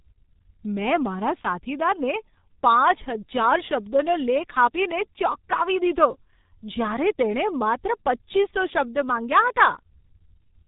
મેં મારા સાથીદારને પાંચ હજાર શબ્દનો લેખ આપીને ચોંકાવી દીધો જ્યારે તેણે માત્ર પચ્ચીસો શબ્દ માંગ્યા હતા.